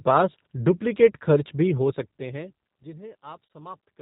पास duplicate खर्च भी हो सकते हैं जिन्हें आप समाप्त